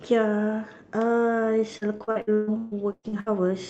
ya uh it's a quite long working hours